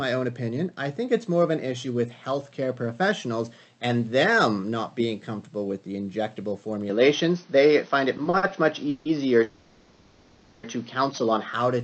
my own opinion. I think it's more of an issue with healthcare professionals and them not being comfortable with the injectable formulations. They find it much, much easier to counsel on how to